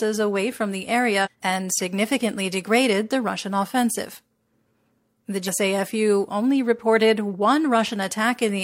away from the area and significantly degraded the Russian offensive. The GSAFU only reported one Russian attack in the